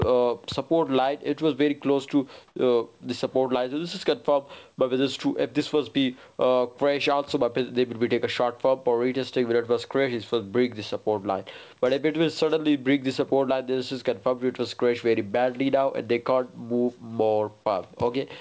uh, support line it was very close to uh, the support line so this is confirmed my business true if this was be uh, crash also my they will be take a short form for retesting Patrick it was crash, it was break the support line. But if it will suddenly break the support line, this is confirmed it was crash very badly now and they can't move more pump. Okay,